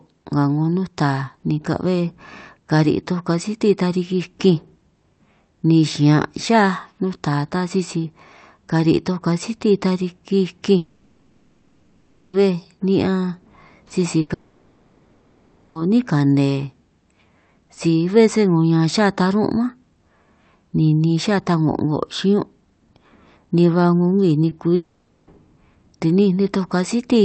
nga 'ngo nuta ni ka'be kari' toj kasiti ta riki kinj, ni xiñan xá nuta ta sisi kari' toj kasiti ta riki kin, béj ni'ñan sisi 'nín kane si bé si sé kuñan xa tarún' mánj, ninin xa ta ko'ngo' xiñún ni ba 'ngo ngwii ni kurij tuninj nej toj kasiti